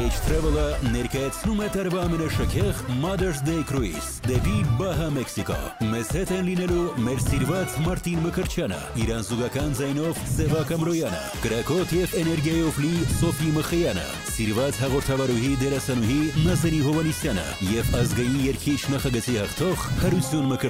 Travel-ը ներկայացնում է տարվա ամենաշքեղ Mother's Day Cruise դեպի Բահա Մեքսիկո։ Մեզ հետ են լինելու մեր սիրված Մարտին Մկրչյանը, Իրան զուգական ձայնով Սևակ Ամրոյանը, Կրակոտ եւ էներգիայով լի Սոֆի Մխիյանը, սիրված հաղորդավարուհի դերասանուհի Նազարի Հովանիսյանը եւ ազգային երկիչ նախագծի հաղթող Հարություն